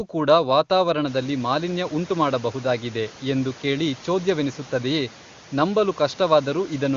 ಕೂಡ ವಾತಾವರಣದಲ್ಲಿ ಮಾಲಿನ್ಯ ಉಂಟು ಮಾಡಬಹುದಾಗಿದೆ, ಎಂದು ಕೇಳಿ ಚೊದ್ಯವೆನಿಸುತ್ತದೆಯೇ ನಂಬಲು ಕಷ್ಟವಾದರೂ ಇದನ್ನು